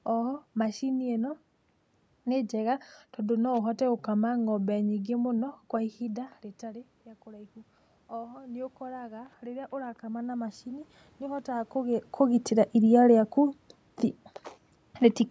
o ho macini ĩno nĩ njega, tondũ no ũhote gũkama ng'ombe nyingĩ mũno kwa ihinda rĩtarĩ rĩa kũraihu. O ho nĩũkoraga rĩrĩa ũrakama na macini nĩũhotaga kũgitĩra iria rĩaku